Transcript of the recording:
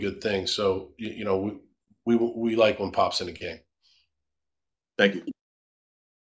good things, so you, you know we, we we like when Pop's in a game. Thank you.